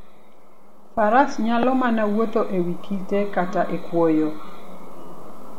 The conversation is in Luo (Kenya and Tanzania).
Faras nyalo mana wuotho e wi kite kata e kwoyo.